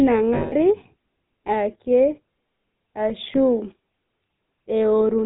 kenare ake arashu eoruni